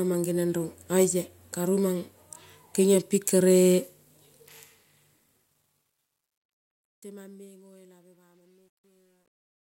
aman rong oia karu man kenion pin kere teman me kere noelabe